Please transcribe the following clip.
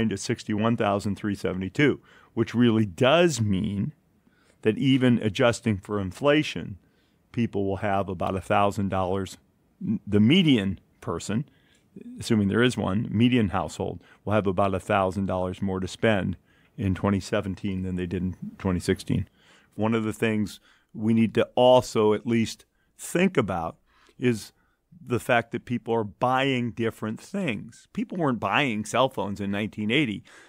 to 61,372, which really does mean that even adjusting for inflation, people will have about $1,000, the median person assuming there is one, median household will have about $1,000 more to spend in 2017 than they did in 2016. One of the things we need to also at least think about is the fact that people are buying different things. People weren't buying cell phones in 1980.